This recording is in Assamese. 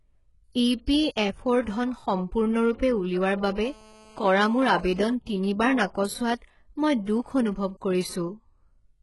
ই.পি.এফ.অ'.ৰ ধন সম্পূৰ্ণৰূপে উলিওৱাৰ বাবে কৰা মোৰ আৱেদন তিনিবাৰ নাকচ হোৱাত মই দুখ অনুভৱ কৰিছোঁ।